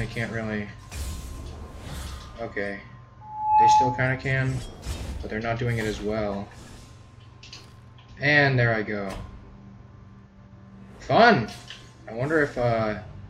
they can't really... Okay. They still kinda can, but they're not doing it as well. And there I go. Fun! I wonder if, uh,